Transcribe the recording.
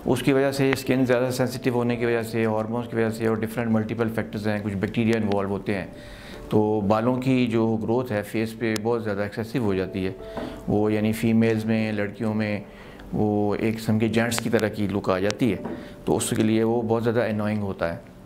اس کی وجہ سے اسکن زیادہ سینسیٹیو ہونے کی وجہ سے ہارمونز کی وجہ سے اور ڈفرینٹ ملٹیپل فیکٹرز ہیں کچھ بیکٹیریا انوالو ہوتے ہیں تو بالوں کی جو گروتھ ہے فیس پہ بہت زیادہ ایکسیسو ہو جاتی ہے وہ یعنی فیمیلز میں لڑکیوں میں وہ ایک کے جینٹس کی طرح کی لک آ جاتی ہے تو اس کے لیے وہ بہت زیادہ انوائنگ ہوتا ہے